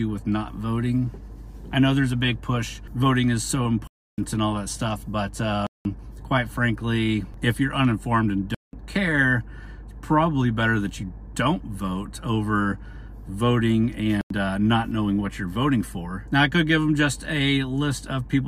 with not voting. I know there's a big push, voting is so important and all that stuff, but um, quite frankly, if you're uninformed and don't care, it's probably better that you don't vote over voting and uh, not knowing what you're voting for. Now, I could give them just a list of people